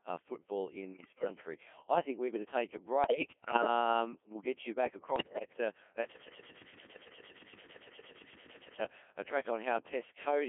uh, football in this country. I think we better take a break. Um, we'll get you back across that uh, that a, a track on how Tess Coady